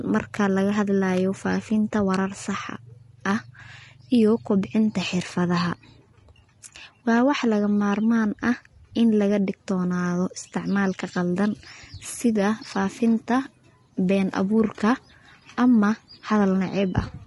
marka faafinta warar sax ah iyo kobcinta xirfadhaha. Waa wax lagamarmaaan ah in lagadigtoonadha isticmaalka qaldan sidha faafinta been abuurka ama hadhal naceeb ah.